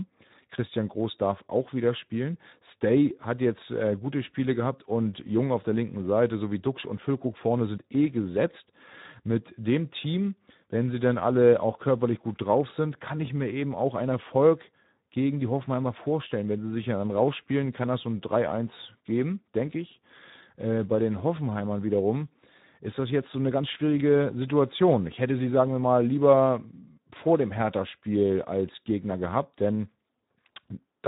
Christian Groß darf auch wieder spielen. Stay hat jetzt äh, gute Spiele gehabt und Jung auf der linken Seite sowie Duxch und Füllkrug vorne sind eh gesetzt. Mit dem Team, wenn sie dann alle auch körperlich gut drauf sind, kann ich mir eben auch einen Erfolg gegen die Hoffenheimer vorstellen. Wenn sie sich ja dann rausspielen, kann das so ein 3-1 geben, denke ich. Äh, bei den Hoffenheimern wiederum ist das jetzt so eine ganz schwierige Situation. Ich hätte sie, sagen wir mal, lieber vor dem Hertha-Spiel als Gegner gehabt, denn